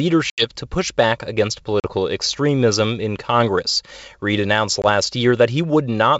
leadership to push back against political extremism in Congress. Reed announced last year that he would not